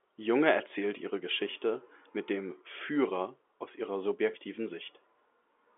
Junge erzählt ihre Geschichte mit dem „Führer“ aus ihrer subjektiven Sicht.